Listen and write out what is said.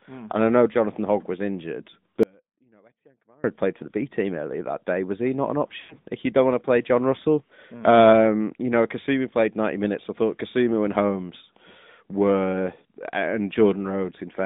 Mm. And I know Jonathan Hogg was injured, had played for the B team earlier that day. Was he not an option if you don't want to play Jon Russell? Mm. Um, you know, Kasumu played ninety minutes. I thought Kasumu and Holmes were and Jordan Rhodes, in